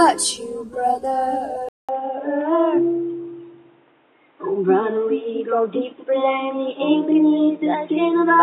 got you, brother. Oh, brother, we go deeper than the ink beneath the skin of